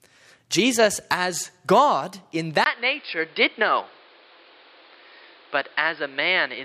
Jesus, as God in that nature, did know, but as a man in